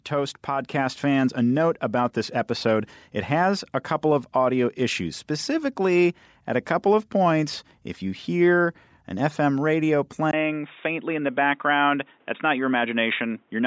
Toast podcast fans, a note about this episode. It has a couple of audio issues. Specifically, at a couple of points, if you hear an FM radio playing faintly in the background. That's not your imagination. You're